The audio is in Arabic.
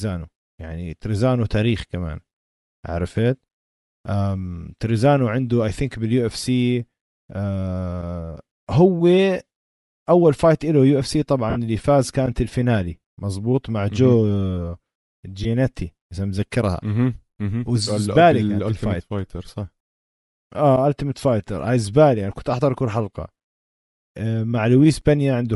تريزانو يعني تريزانو تاريخ كمان عرفت أم تريزانو عنده اي ثينك باليو اف سي آه، هو اول فايت له يو اف سي طبعا اللي فاز كانت الفينالي مزبوط مع جو جيناتي اذا مذكرها وزباله كانت الفايت فايتر صح اه التيمت فايتر هاي آه، زباله يعني كنت احضر كل حلقه آه، مع لويس بانيا عنده